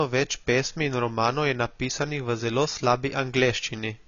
več pesmi in romanov je napisanih v zelo slabi angleščini.